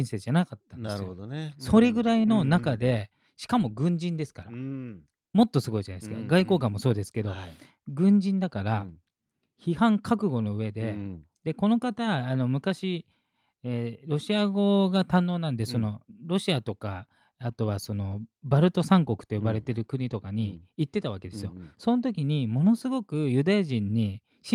生じゃなかったんですよ。なるほどね、それぐらいの中で、しかも軍人ですから、うん、もっとすごいじゃないですか、うんうん、外交官もそうですけど、はい、軍人だから、批判覚悟の上で、うん、でこの方あの昔、えー、ロシア語が堪能なんでその、うん、ロシアとかあとはそのバルト三国と呼ばれてる国とかに行ってたわけですよ。うん、その時にものすごくユダヤ人に親